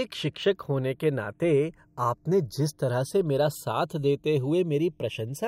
शिक्षक होने के नाते आपने जिस तरह से मेरा साथ देते हुए मेरी प्रशंसा